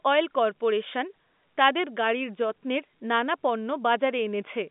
oil corporation, তাদের গাড়ির যত্নের নানা পণ্য বাজারে এনেছে